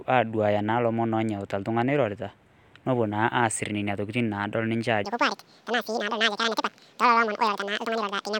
aduaya naa lomon onyaita oltung'ani oirorita nopuo naa asirr nenia tokitin nadol ninche ajo kopuo aret tanaa sii nadol naa ajo kera netipat tololo omon naa oirorita naa ltung'ani oirorita teinia